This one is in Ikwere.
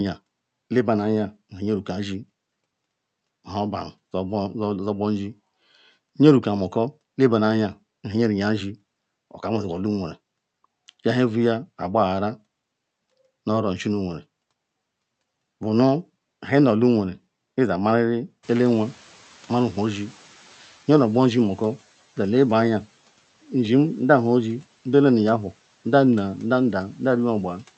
riya lebanya nu nyeruka nsi nu ha oburu yogbo nzi. Nyeruka moko nleba naanya nu nhe nyereya nshi ka awaa sigu oli nweren yenhe vuya ogbahara nu-oro nzi ne nweren bunu nhe ino olu nweren iyamariri elewa mara ha ozi nye me ogbonzi mako yelebanya nzim nda huhe nda nda nda rimeogba